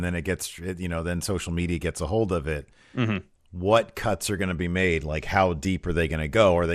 then it gets, you know, then social media gets a hold of it. Mm-hmm. What cuts are going to be made? Like, how deep are they going to go? Are they